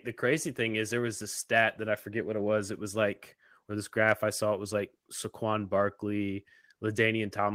the crazy thing is there was a stat that I forget what it was. It was like, or this graph I saw, it was like Saquon Barkley, LaDainian